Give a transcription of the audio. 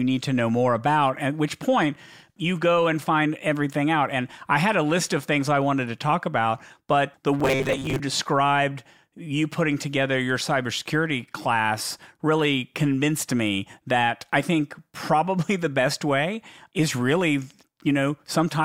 need to know more about at which point you go and find everything out. And I had a list of things I wanted to talk about, but the way that you described you putting together your cybersecurity class really convinced me that I think probably the best way is really you know some type